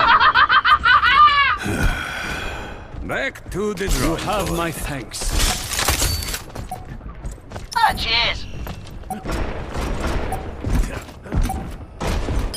Back to the You have my thanks.